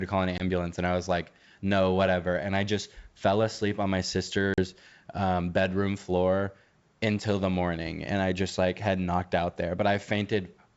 to call an ambulance and i was like no whatever and i just fell asleep on my sister's um, bedroom floor until the morning and i just like had knocked out there but i fainted